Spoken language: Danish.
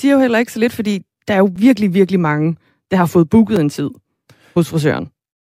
siger jo heller ikke så lidt, fordi der er jo virkelig, virkelig mange, der har fået booket en tid hos frisøren.